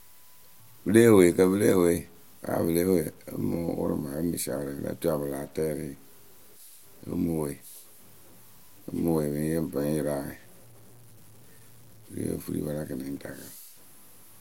pɨle eweekǝ pɨ lée we vǝ́ ya pɨ lée wee ǝ pɨ mɨ wʊrʊ mɨ awɛ pɨ ŋ mɨ sie awɛ oturu ya pɨ láa tɛɛrɩ. pɨ ŋ mɨ wee pɨ ŋ mɨ we bɨ ŋ yɩrɩ awɛ wɨ ri ofuripǝ la kɨnɛŋtakǝ.